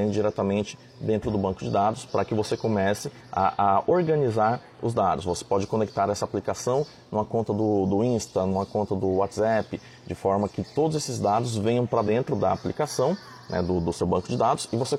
diretamente dentro do banco de dados para que você comece a mensurar, ou melhor, a, a, organizar os dados. Você pode conectar essa aplicação numa conta do, do Insta, numa conta do WhatsApp, de forma que todos esses dados venham para dentro da aplicação, né, do, do seu banco de dados, e você